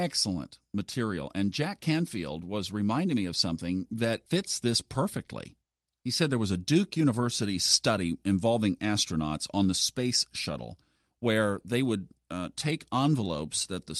excellent material. And Jack Canfield was reminding me of something that fits this perfectly. He said there was a Duke University study involving astronauts on the space shuttle where they would uh, take envelopes that the